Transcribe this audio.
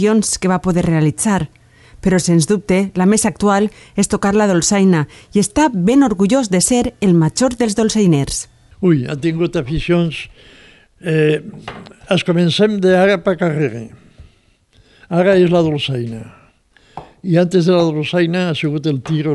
aficions que va poder realitzar, però sens dubte la més actual és tocar la dolçaina i està ben orgullós de ser el major dels dolçainers. Ui, ha tingut aficions... Eh, es comencem d'ara per carrera. Ara és la dolçaina. I antes de la dolçaina ha sigut el tir